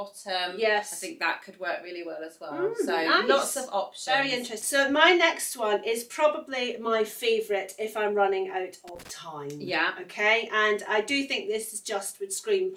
bottom. Yes. I think that could work really well as well. Mm, so nice. lots of options. Very interesting. So my next one is probably my favourite if I'm running out of time. Yeah. Okay. And I do think this is just with Screen